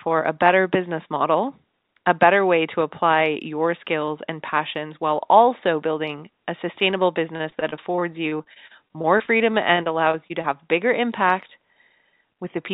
for a better business model, a better way to apply your skills and passions while also building a sustainable business that affords you more freedom and allows you to have bigger impact with the